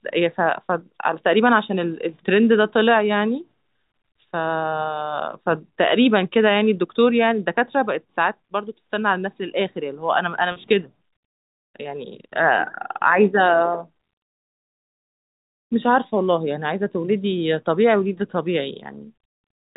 ف... ف... على- تقريبا عشان ال- الترند ده طلع يعني ف... فتقريبا كده يعني الدكتور يعني الدكاترة بقت ساعات برضو تستنى على الناس للآخر يعني اللي هو أنا أنا مش كده يعني آه، عايزة مش عارفة والله يعني عايزة تولدي طبيعي وليدي طبيعي يعني